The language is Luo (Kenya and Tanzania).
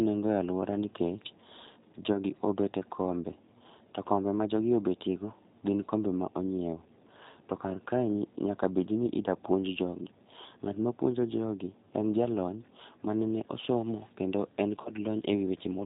nengo e aluora nikech jogi obet e kombe to kombe ma jogi obetie go gin kombe ma onyiew. To kar kae nyaka bedni idwa puonj jogi ,tng'atma puonjo jogi en jalony ma nene osomo kendo en lony e weche